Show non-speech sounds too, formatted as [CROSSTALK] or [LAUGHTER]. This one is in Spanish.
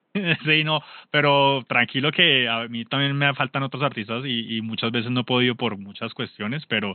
[LAUGHS] Sí, no, pero tranquilo que a mí también me faltan otros artistas y, y muchas veces no he podido por muchas cuestiones, pero